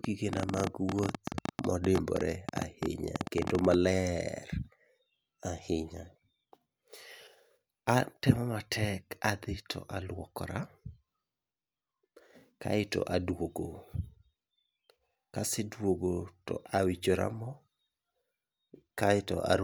gigena mag wuoth modimbore ahinya kendo maler ahinya. Atemo matek adhi to alwokora, kaeto aduogo. Kaseduogo to awichora mo kaeto